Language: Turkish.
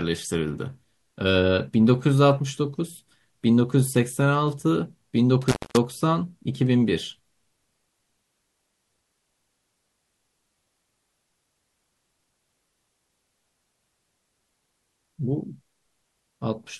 yerleştirildi? Ee, 1969, 1986, 1990, 2001. Bu 69